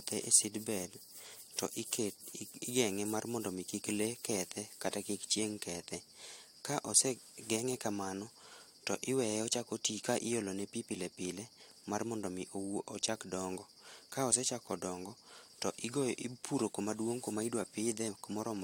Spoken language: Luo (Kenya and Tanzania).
kothe e seedbed to iketo, igenge mar mondo kik lee kethe kata kik chieng kethe,.Ka osegenge kamano to iweye ochako tii ka iolone pii pile pile mar mondo ochak dongo. Ka osechako dongo to ipuro kuma duong kuma idwa pidhe kuma oromore